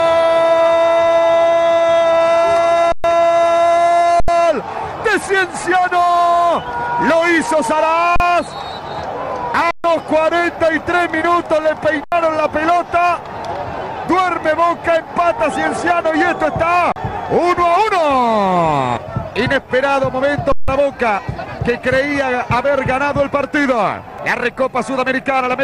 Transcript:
A los 43 minutos le peinaron la pelota. Duerme Boca, empata Cienciano y esto está 1 a 1. Inesperado momento para Boca, que creía haber ganado el partido. La recopa sudamericana la